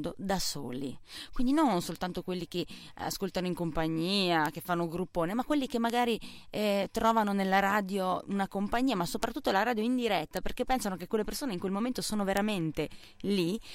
da soli. Quindi non soltanto quelli che ascoltano in compagnia, che fanno gruppone, ma quelli che magari eh, trovano nella radio una compagnia, ma soprattutto la radio in diretta, perché pensano che quelle persone in quel momento sono veramente lì.